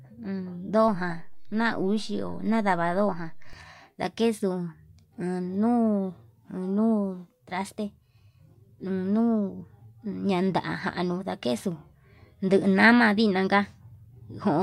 ndoján, nauxhio nana ndoján kexuu anuu anuu taxte anduu nanaján januu ndakenxu ndunama ndinanka njun